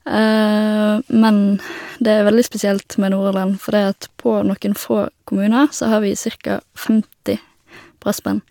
Men det er veldig spesielt med Nordhordland, fordi at på noen få kommuner så har vi cirka femti brassband.